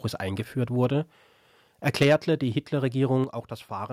eingeführt wurde, erklärte die Hitlerregierung auch das Fahren